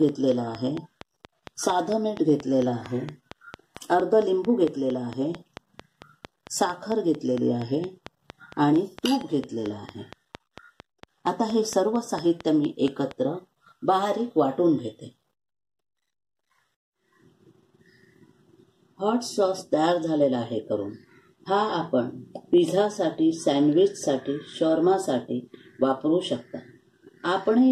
घेतलेलं आहे साधं मीठ घेतलेलं आहे अर्ध लिंबू घेतलेला आहे साखर घेतलेली आहे आणि तूप घेतलेलं आहे आता हे सर्व साहित्य मी एकत्र बारीक वाटून घेते हॉट सॉस तयार झालेला आहे करून हा आपण पिझासाठी साठी शॉर्मासाठी वापरू शकता आपणही